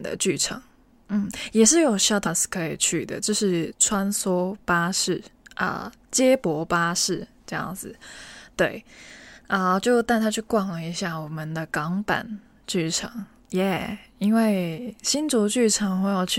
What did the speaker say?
的剧场，嗯，也是有 Shuttle Bus 可以去的，就是穿梭巴士啊，接驳巴士这样子。对，啊，就带他去逛了一下我们的港版。剧场，耶！因为新竹剧场我有去